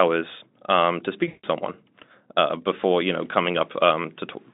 hours um, to speak someone uh, before you know coming up um, to t-